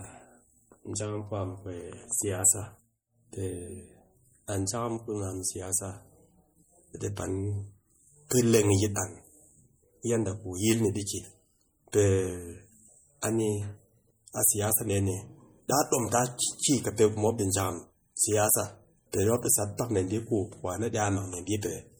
jakam kwa mɨ siyasa, pee a jakam ku ni a mi siyasa, dɨ pan ɗi leng yi an, yanda ku yil ni ɗi ki, pee a ni, a siyasa deh ni, daa ɗom taa ki kɨ pe ku mop di jakam siyasa pe mop di sat pak mee bii ku kwan a iya mang mee bii pe